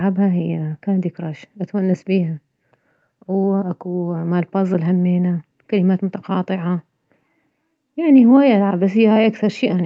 العبها هي كاندي كراش اتونس بيها واكو مالبزل همينه كلمات متقاطعة يعني هواية العاب بس هي هاي اكثر شي اني